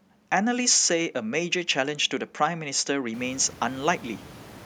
analysts say a major challenge to the Prime Minister remains unlikely